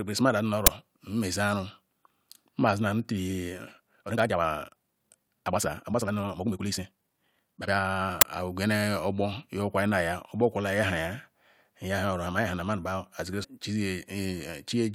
besi ma daziri nu-oro meh zeh anu nmazila till ordinaka akam agbasa ayi gbasa bah bja ogwa- nyea ogbor agbor kwola nhayaha nbia oro manu bah chiyejile